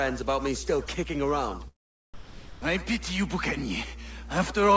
friends about me still kicking around. I pity you, Kenway. After